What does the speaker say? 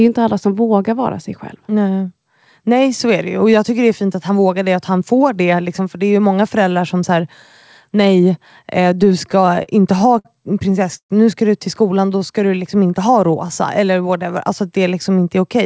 är inte alla som vågar vara sig själv. Nej. Nej, så är det ju. Och jag tycker det är fint att han vågar det, att han får det. Liksom, för det är ju många föräldrar som säger nej, eh, du ska inte ha prinsessa. Nu ska du till skolan, då ska du liksom inte ha rosa. Eller whatever. Alltså det är liksom inte okej. Okay.